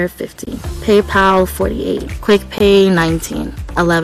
50. PayPal 48. Quick pay 19. 11,